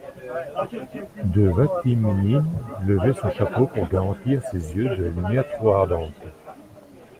De Vatimesnil levait son chapeau pour garantir ses yeux de la lumière trop ardente.